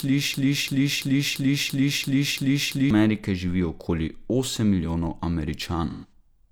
Amerike živi okoli osem milijonov Američanov.